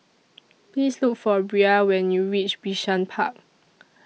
Please Look For Bria when YOU REACH Bishan Park